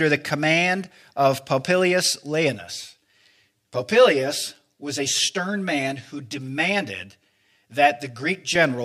the command of Popilius Laenas. Popilius was a stern man who demanded that the Greek general